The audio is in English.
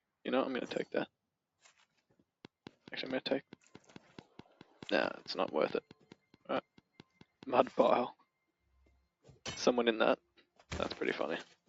You know, I'm gonna take that. Actually, I'm gonna take... Nah, it's not worth it. All right. Mud pile. Someone in that. That's pretty funny.